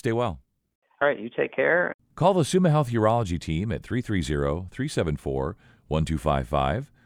stay well. right, you take care. Call the Summa Health Urology team at 330 374 1255